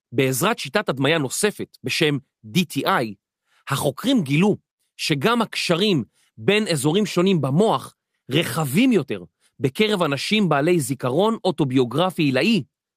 בעזרת שיטת הדמיה נוספת בשם DTI, החוקרים גילו שגם הקשרים בין אזורים שונים במוח רחבים יותר בקרב אנשים בעלי זיכרון אוטוביוגרפי עילאי